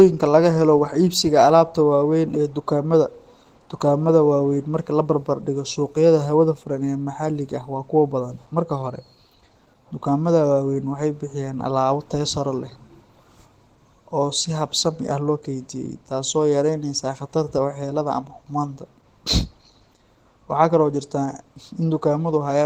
laga helo wax iibsiga alaabta waaweyn ee dukaamada waa weyn marka la barbardhigo suuqyada hawada furan ee maxaliga ah waa kuwo badan. Marka hore, dukaamada waa weyn waxay bixiyaan alaabo tayo sare leh oo si habsami ah loo keydiyey, taas oo yareynaysa khatarta waxyeellada ama xumaanta. Waxaa kale oo jirta in dukaamadu hayaan